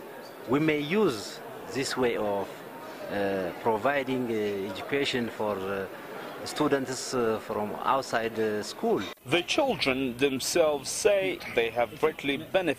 we may use this way of uh, providing uh, education for uh, students uh, from outside uh, school. The children themselves say they have greatly benefited